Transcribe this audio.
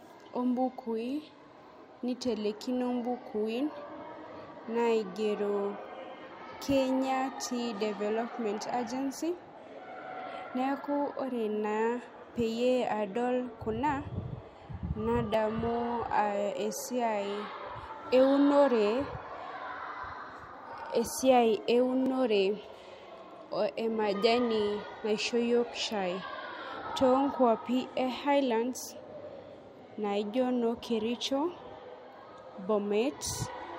ombuki nitelekino mbukui naigero Kenya tea development agency neakubore naaa peyie adol kuna nadamau esiai eunore emajani naisho yiok shai tonkwapi e highlands naijo kericho ,bomet,